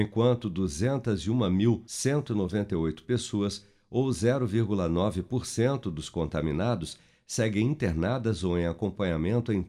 enquanto 201.198 pessoas, ou 0,9% dos contaminados, seguem internadas ou em acompanhamento em